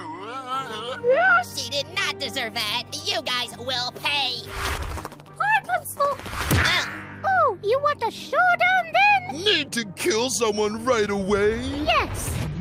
she did not deserve that. You guys will pay. Arkansas! Oh, you want a showdown then? Need to kill someone right away? Yes.